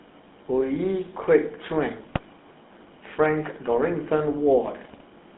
Ooi Kok Chuen Frank Dorrington Ward